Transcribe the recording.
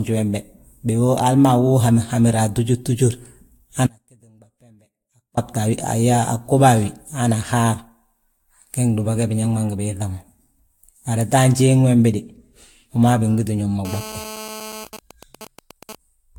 wembe, bii wu, hali ma wo hamirhamir, atujurtujur, hana Aɓabte, ayaa, agóba a wi hana haar ge gdúba ge biñaŋ ngi biiŧa mo, hadi tan jéŋ wembe de wi maa bingiti ñób mo ɓabte